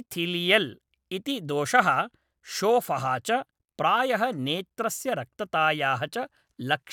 epithelial इति दोषः, शोफः च, प्रायः नेत्रस्य रक्ततायाः च